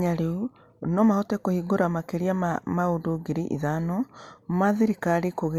rĩu no mahote kũhingũra makĩria ma maũndũ ngiri ithano ma thirikari